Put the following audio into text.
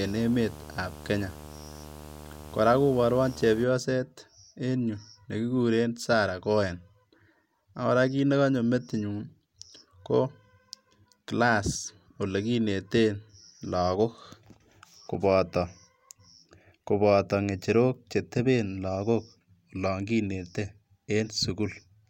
en emetab Kenya, koraa koboruon chepyoset en yu nekikuren Sarah Koen, koraa kiit negonyoo metinyuu ko class ole kineten lagok koboto ngenyerok cheteben lagok olon kinete en sukul.